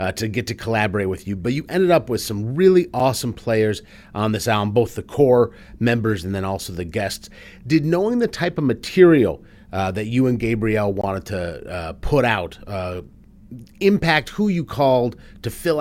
uh, to get to collaborate with you, but you ended up with some really awesome players on this album, both the core members and then also the guests. Did knowing the type of material uh, that you and Gabrielle wanted to uh, put out uh, impact who you called to fill